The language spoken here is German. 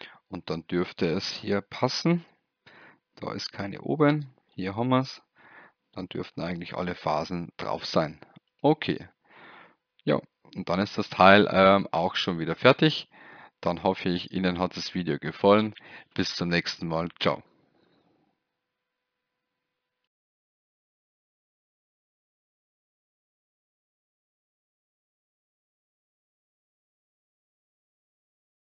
und dann dürfte es hier passen. Da ist keine oben, hier haben wir es. Dann dürften eigentlich alle Phasen drauf sein. Okay, ja, und dann ist das Teil ähm, auch schon wieder fertig. Dann hoffe ich, Ihnen hat das Video gefallen. Bis zum nächsten Mal. Ciao.